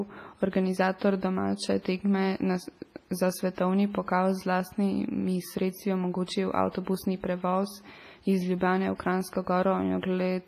organizator domače tekme za svetovni pokal z lastnimi sredstvi omogočil avtobusni prevoz iz Ljubljane v Kranjsko Goro in ogled